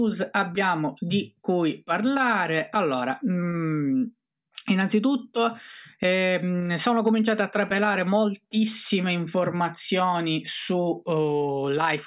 news abbiamo di cui parlare? Allora, mh, mm, innanzitutto ehm, sono cominciate a trapelare moltissime informazioni sull'iPhone